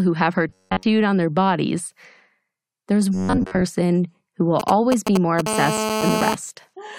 who have her tattooed on their bodies, there's one person who will always be more obsessed than the rest.